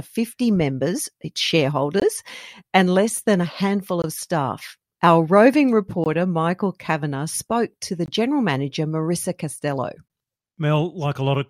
50 members, its shareholders, and less than a handful of staff. Our roving reporter, Michael Kavanagh, spoke to the general manager, Marissa Costello. Mel, like a lot of